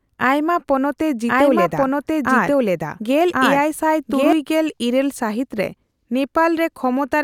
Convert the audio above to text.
ᱟᱭᱢᱟ ᱯᱚᱱᱚᱛ ᱮ ᱡᱤᱛᱟᱹᱣ ᱞᱮᱫᱟ ᱟᱨ ᱜᱮᱞᱮᱭᱟᱭᱥᱟᱭ ᱛᱩᱨᱩᱭ ᱜᱮᱞ ᱤᱨᱟᱹᱞ ᱥᱟᱹᱦᱤᱛ ᱨᱮ ᱱᱮᱯᱟᱞ ᱨᱮ ᱠᱷᱚᱢᱚᱛᱟ